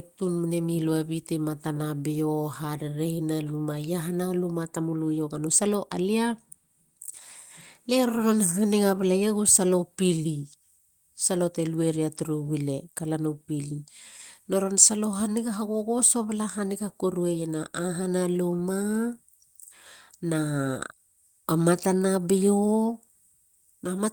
rek tun memilu a bita matana bio. harerehina luma. Iahana luma tamulu i iogana. Lie roron haniga baleieg u salo pili. salo te luwria tutu wile. kalanu pili. Neron salo hagogosoo hanigeiena ahana luma na matana bio. na mats